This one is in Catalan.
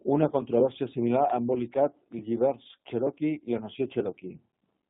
Una controvèrsia similar ha embolicat lliberts Cherokee i la Nació Cherokee.